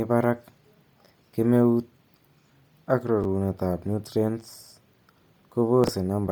barak, kemeut ak roruunetab nutrients kobose